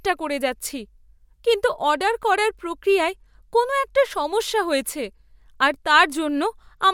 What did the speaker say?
করে যাচ্ছি কিন্তু অর্ডার করার প্রক্রিয়ায় কোনো একটা সমস্যা হয়েছে আর তার জন্য